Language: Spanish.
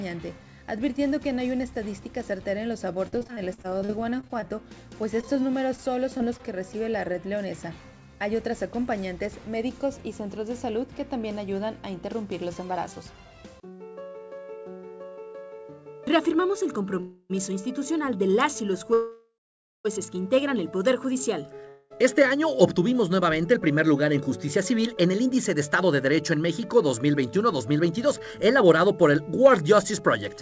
advirtiendo que no hay una estadística certera en los abortos en el estado de Guanajuato, pues estos números solo son los que recibe la red leonesa. Hay otras acompañantes, médicos y centros de salud que también ayudan a interrumpir los embarazos. Reafirmamos el compromiso institucional de las y los jueces que integran el Poder Judicial. Este año obtuvimos nuevamente el primer lugar en justicia civil en el índice de Estado de Derecho en México 2021-2022, elaborado por el World Justice Project.